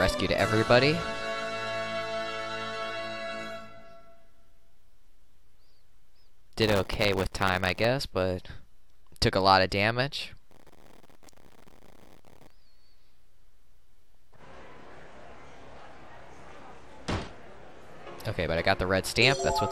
rescued everybody. Did okay with time, I guess, but took a lot of damage. Okay, but I got the red stamp. That's what's